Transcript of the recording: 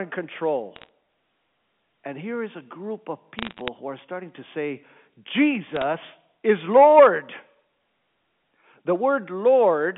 in control. And here is a group of people who are starting to say, Jesus is Lord. The word Lord